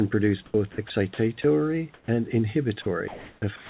produce both excitatory and inhibitory